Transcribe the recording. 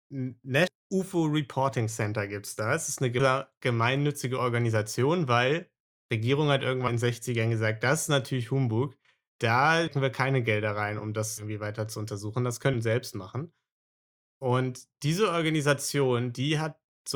National UFO Reporting Center gibt es da. Es ist eine gemeinnützige Organisation, weil Regierung hat irgendwann in den 60ern gesagt, das ist natürlich Humbug. Da stecken wir keine Gelder rein, um das irgendwie weiter zu untersuchen. Das könnt schon selbst machen. Und diese Organisation, die hat